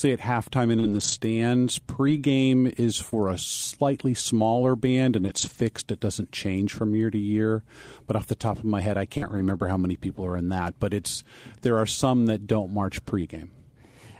at halftime and in the stands. Pre-game is for a slightly smaller band, and it's fixed. It doesn't change from year to year. But off the top of my head, I can't remember how many people are in that. But it's there are some that don't march pre-game.